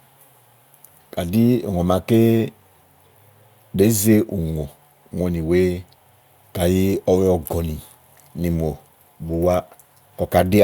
kàɖí ùŋò màaké ɖèé ze ùŋò, ùŋonì wèe kàyi ɔwɛ ɔ̀gɔ̀nì nìmò bù wa kɔ kàá ɖeà,